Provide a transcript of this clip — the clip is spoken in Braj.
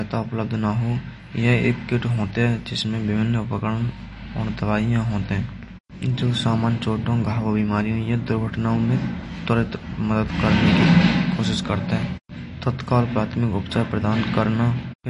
उपलब्ध न हो यह एक किट होते हैं। जिसमें विभिन्न पकड़ाइ होते हैं। जो सामान छोड़ दूंगा वह बीमारी नहीं है, दुर्घटनाओं में तुरन्त मदद करने की कोशिश करता है। तत्काल प्राथमिक उपचार प्रदान करना